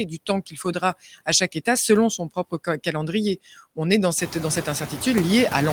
du temps qu'il faudra à chaque État selon son propre calendrier. On est dans cette, incertitude liée à